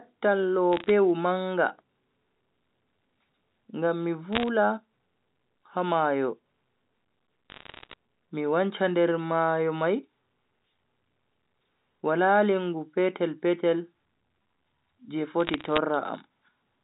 lattan lopewu manga ngam mi vula ha mayo. mi wancha nder mayo mai wala lingu petel-petel je foti torra am